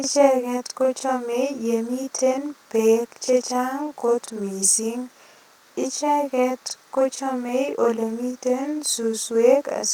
Icheget ko chamei yemiten beek che chang kot mising. Icheget ko chamei ole miten suswek